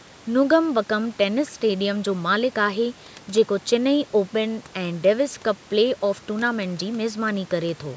Nungambakkam tennis stadium जो मालिकु आहे जेको चिनाई ओपन ऐं Davis cup play off tournament जी मेज़बानी करे थो।